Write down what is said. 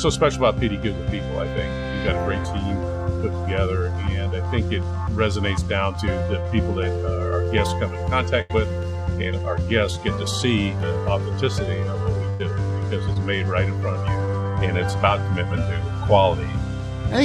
so special about PDQ with people, I think. You've got a great team put together, and I think it resonates down to the people that uh, our guests come in contact with, and our guests get to see the authenticity of what we do because it's made right in front of you, and it's about commitment to quality. I think